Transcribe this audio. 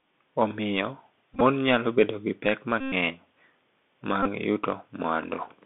Omiyo, mon nyalo bedo gi pek mang�eny mag yuto mwandu.